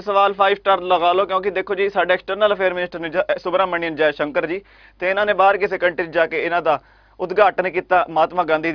ਸਵਾਲ 5 ਸਟਾਰ ਲਗਾ ਲਓ ਕਿਉਂਕਿ ਦੇਖੋ ਜੀ ਸਾਡੇ ਐਕਸਟਰਨਲ ਅਫੇਅਰ ਮਿਨਿਸਟਰ ਨੇ ਜੈ ਜੈਸ਼ੰਕਰ ਜੀ ਤੇ ਇਹਨਾਂ ਨੇ ਬਾਹਰ ਕਿਸੇ ਕੰਟਰੀ ਜਾ ਕੇ ਇਹਨਾਂ ਦਾ ਉਦਘਾਟਨ ਕੀਤਾ ਮਹਾਤਮਾ ਗਾਂਧੀ